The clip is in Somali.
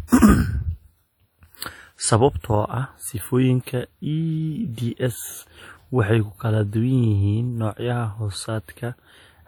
Sababtoo ah sifooyinka EDS waxay ku kala duwan yihiin nooca-hoosaadka,